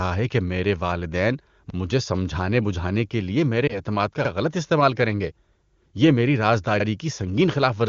رہا ہے کہ میرے والدین مجھے سمجھا بجھانے کے لیے میرے اعتماد کا غلط استعمال کریں گے۔ یہ میری رازداری کی سنگین خلاف